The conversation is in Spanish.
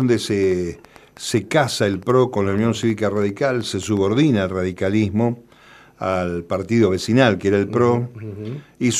donde se, casa el PRO con la Unión Cívica Radical, se subordina el radicalismo al partido vecinal que era el PRO y